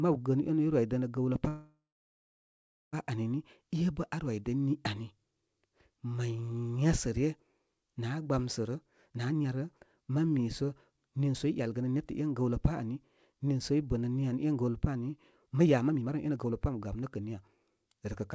mabu gəanu énú i rwidənə gawlə pá ani ni, ébə aa rwidə ən ni ani. Maya sə ryə nə aa gbamsə rə nə áa niya rə. Mə mi so, niiso ieyalgənə nétə en gawlapa ani, niisə i bənə niya én gawləpáani. Mə ya mə mi marəm én gawlə pa am. Gam nə kə niya? Rakəkl